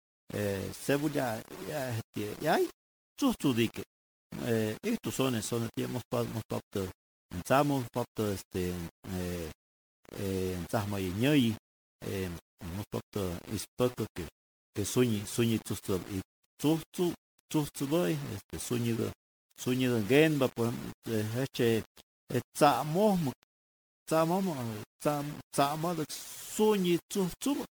je cepulya' 'ya tiyä 'yay tzujtzutike, e ijtu sone sone tiyä muspatä muspaptä ntzamä, muspaptä este ee ntzajmayä nyäyi e muspaptä ispäkä que sunyi sunyi tzujtzuta'p y tzujtzu tzujtzupä'i este sunyitä sunyitä nkenpa por ejem je jejtzye je tza'mojmä tza'mojmä je tza' tzämätäk sunyi tzujtzupä'